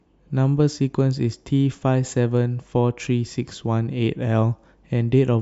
Number sequence IS T five seven four three six one eight L and Date of